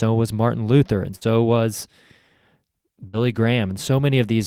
so was Martin Luther, and so was Billy Graham, and so many of these